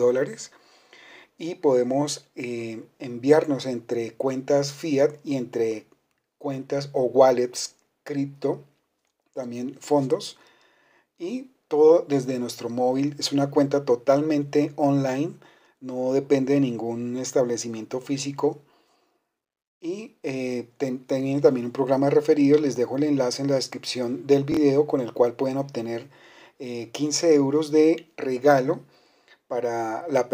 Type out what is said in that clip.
dólares. Y podemos eh, enviarnos entre cuentas fiat y entre cuentas o wallets cripto, también fondos. Y todo desde nuestro móvil. Es una cuenta totalmente online, no depende de ningún establecimiento físico y eh, tienen también un programa referido, les dejo el enlace en la descripción del video con el cual pueden obtener 15 eh, euros de regalo para la